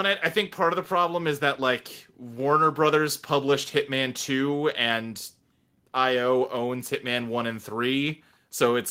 it. I think part of the problem is that like Warner Brothers published Hitman 2 and IO owns Hitman 1 and 3, so it's